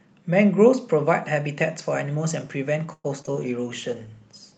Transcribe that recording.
mangroves provide habitats for animals and prevent coastal erosions